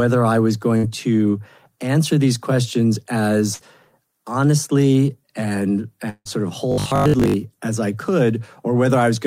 whether I was going to answer these questions as honestly and and sort of wholeheartedly as I could, or whether I was going